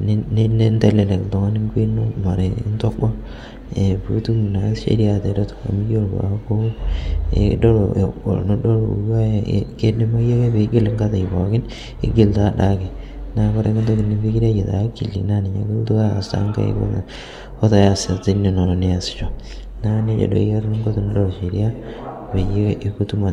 nintelelek ltungani nkwee inoo mara intogol pukutum naa sheria ateretoo amu kore peakuu idol egol nidol atuwaa keidimai akee piigil nkatai pookin igil taadake naa kore ake ntokii nimikireyoo taakili naa ninye ake iltuu aas tankaik oo te asat inono niasishoo naaku nejaa duo eyari ninko tinidol sheria peyie ikitum